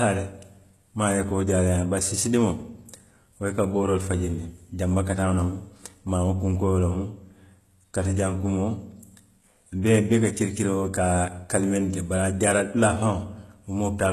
de n maŋ a loŋ i ka wo jaara ñaamiŋ bari sisidimiŋo, wo i ka booroo le fajindi, janbakataŋo lemu, maamakunkoyoo lemu, katijankumoo i bee i bee ka kirikiroo ka a kalimendi, bari a jaarali dulaa faŋo, wo mu opitaaloo